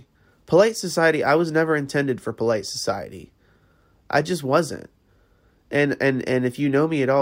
Polite society, I was never intended for polite society. I just wasn't and and and if you know me at all